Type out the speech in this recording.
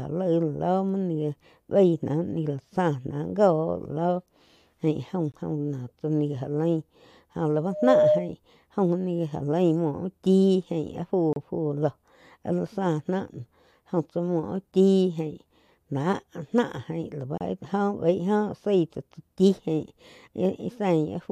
lag ain la lo bain náh jaum-jaum noh tsa ni ga lain jó lá báh náh jain jaum tsá ni la já lain jó la bá náh jain jaum ni la jalain muo úh chi ain áh fu-fu lo áh li zá nah jaum tsá muo úh chí jain ná náh jain lá bá bai jóh zái tsá tsáh chi jain, íh sein áh fu